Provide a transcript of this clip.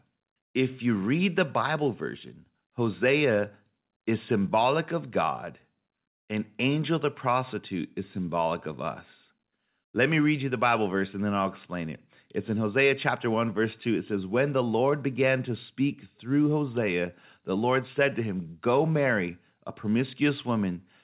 if you read the Bible version, Hosea is symbolic of God, and Angel the prostitute is symbolic of us. Let me read you the Bible verse and then I'll explain it. It's in Hosea chapter 1, verse 2. It says, When the Lord began to speak through Hosea, the Lord said to him, Go marry a promiscuous woman